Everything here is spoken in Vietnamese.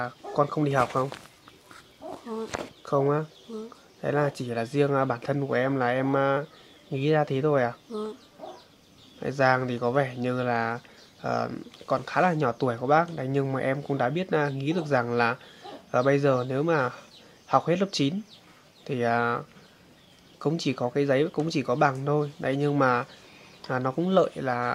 con không đi học không? Ừ. Không á? Ừ. Thế là chỉ là riêng à, bản thân của em là em à, nghĩ ra thế thôi à? Ừ. Giang thì có vẻ như là uh, còn khá là nhỏ tuổi của bác đấy nhưng mà em cũng đã biết uh, nghĩ được rằng là uh, bây giờ nếu mà học hết lớp 9 thì uh, cũng chỉ có cái giấy cũng chỉ có bằng thôi đấy nhưng mà uh, nó cũng lợi là